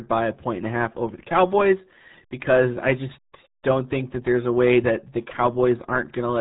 by a point and a half over the Cowboys, because I just don't think that there's a way that the Cowboys aren't gonna let